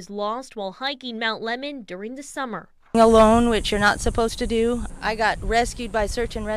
lost while hiking Mount Lemmon during the summer alone, which you're not supposed to do. I got rescued by search and